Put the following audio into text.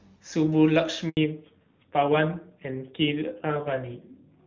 Subbulakshmi Pawan and Keeravani